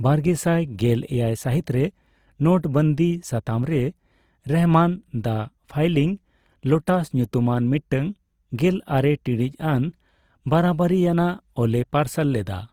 ᱵᱟᱨᱜᱮᱥᱟᱭ ᱜᱮᱞ ᱮᱭᱟᱭ ᱥᱟᱹᱦᱤᱛᱨᱮ ᱱᱳᱴᱵᱚᱱᱫᱤ ᱥᱟᱛᱟᱢ ᱨᱮ ᱨᱚᱦᱚᱢᱟᱱ 'ᱫᱟ ᱯᱷᱞᱟᱭᱤᱝ ᱞᱳᱴᱟᱥ' ᱧᱩᱛᱩᱢᱟᱱ ᱢᱤᱫᱴᱟᱝ ᱜᱮᱞ ᱟᱨᱮ ᱴᱤᱲᱤᱡ ᱟᱱ ᱵᱟᱨᱟᱵᱟᱨᱤᱭᱟᱱᱟᱜ ᱚᱞᱮ ᱯᱟᱨᱥᱟᱞ ᱞᱮᱫᱟ ᱾